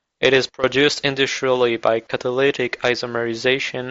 It is produced industrially by catalytic isomerization